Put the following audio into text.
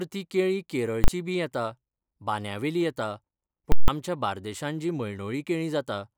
तीं केळीं केरळचीं बीं येता, बांंद्यावेलीं येता पूण आमच्या बार्देशांत जीं मंडोळीं केळीं जाता,